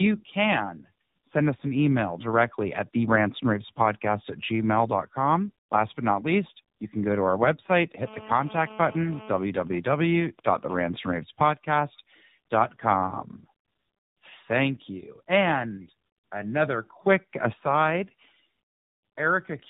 You can send us an email directly at the rants and raves podcast at gmail.com. Last but not least, you can go to our website, hit the contact button, www.therantsandravespodcast.com. Thank you. And another quick aside Erica